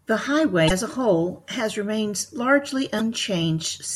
The highway as a whole has remained largely unchanged